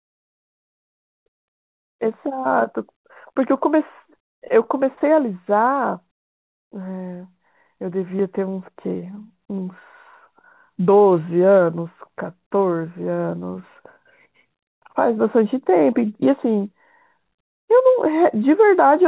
Exato. Porque eu comecei, eu comecei a alisar. eh, Eu devia ter uns quê? Uns 12 anos, 14 anos. Faz bastante tempo. E e, assim, não é- de verdade eu